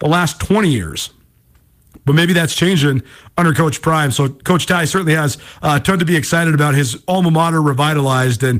the last 20 years. But maybe that's changing under Coach Prime. So Coach Ty certainly has a uh, ton to be excited about. His alma mater revitalized, and